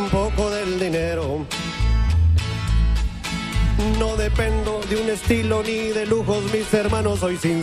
tampoco del dinero. No dependo de un estilo ni de lujos, mis hermanos, soy